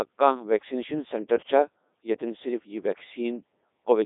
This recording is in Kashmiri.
کانٛہہ ویکسِنیشن سینٹر چھا یتٮ۪ن صرف یہِ ویکسیٖن کو